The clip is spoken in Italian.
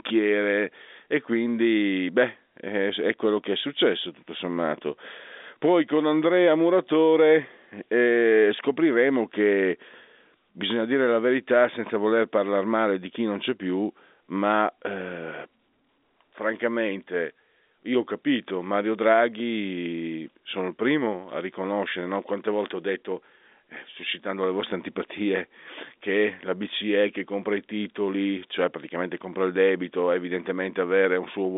banchiere e quindi, beh, eh, è quello che è successo tutto sommato. Poi con Andrea Muratore eh, scopriremo che bisogna dire la verità senza voler parlare male di chi non c'è più, ma eh, francamente io ho capito, Mario Draghi sono il primo a riconoscere no? quante volte ho detto eh, suscitando le vostre antipatie, che la BCE che compra i titoli, cioè praticamente compra il debito, evidentemente avere un suo